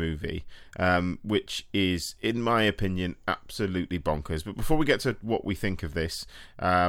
movie, um, which is, in my opinion, absolutely bonkers. But before we get to what we think of this, um,